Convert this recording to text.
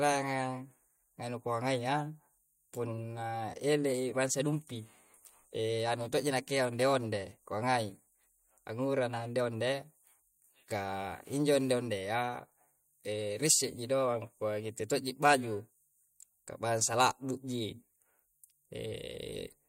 karan'gan, nganu koangaiya punna elle'i fasedumpi anu to'ji nakea na onde-onde ko angai. Angura na onde-onde, ka injo onde-onde'ya risse ji doang koalite to'ji baju kabalansalla'bu ji